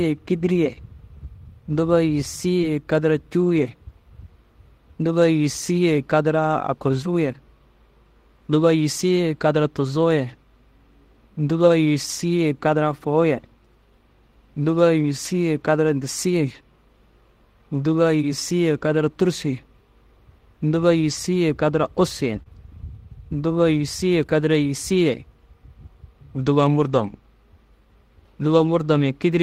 ye kîdiri ye, dûba yîsii ye kadara cûu ye, dûba yîsii ye kadara aguzuu ye, dûba yîsii ye kadara tuzoo ye, dûba yîsii ye kadara fôu ye, dûba yîsii ye kadara dissii ye, dûba yîsii ye kadara tûrusu ye, dûba yîsii ye kadara ussu ye, dûba yîsii ye kadara yîsii ye, dûba murdom. Dûba murdom ye kîdiri